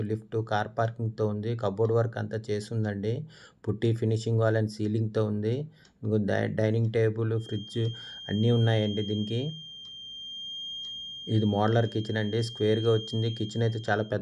lift car పార్కింగ్తో ఉంది cupboard work అంతా చేస్తుందండి పుట్టి ఫినిషింగ్ వాల్ అండ్ సీలింగ్తో ఉంది డైనింగ్ టేబుల్ ఫ్రిడ్జ్ అన్నీ ఉన్నాయండి దీనికి ఇది మోడలర్ కిచెన్ అండి స్క్వేర్గా వచ్చింది కిచెన్ అయితే చాలా